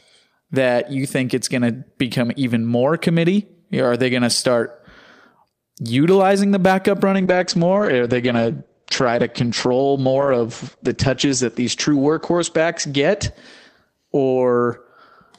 that you think it's going to become even more committee? Are they going to start utilizing the backup running backs more? Are they going to try to control more of the touches that these true workhorse backs get? Or